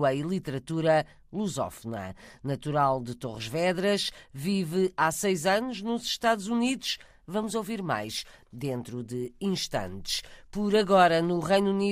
e literatura lusófona. Natural de Torres Vedras, vive há seis anos nos Estados Unidos. Vamos ouvir mais dentro de instantes. Por agora, no Reino Unido